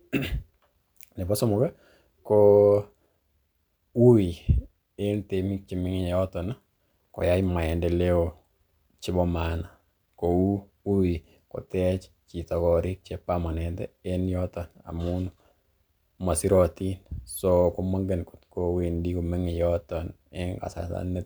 Nebo somok ko uiy en temik chemenye yoton koyai maendeleo chebo maana kou uiy kotech chito korik che permanent en yoton amun mosirotin so komongen kotko wendi komenye yoton en kasarta